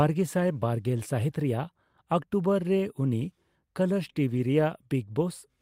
ᱵᱟᱨᱜᱮᱥᱟᱭ ᱵᱟᱨᱜᱮᱞ ᱥᱟᱹᱦᱤᱛ ᱨᱮᱭᱟᱜ ᱚᱠᱴᱳᱵᱱᱚᱨ ᱨᱮ ᱩᱱᱤ ᱠᱟᱞᱟᱨᱥ ᱴᱤᱵᱷᱤ ᱨᱮᱭᱟᱜ ᱵᱤᱜᱽ ᱵᱚᱥ